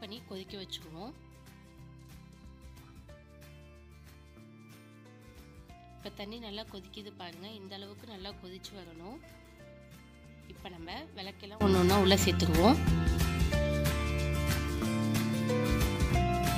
பண்ணி கொதிக்க வச்சுக்குவோம் இப்போ தண்ணி நல்லா கொதிக்கிது பாருங்கள் இந்த அளவுக்கு நல்லா கொதித்து வரணும் இப்போ நம்ம விளக்கெல்லாம் ஒன்று ஒன்றா உள்ளே சேர்த்துக்குவோம்